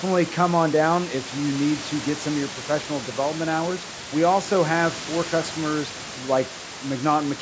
definitely come on down if you need to get some of your professional development hours. We also have four customers like McNaughton